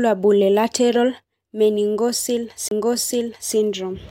ibulabul le lateral meningocele syndrome?